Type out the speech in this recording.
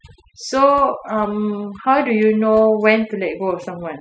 so um how do you know when to let go someone